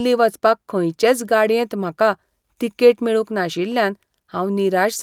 वचपाक खंयचेच गाडयेंत म्हाका.तिकेट मेळूंक नाशिल्ल्यान हांव निराश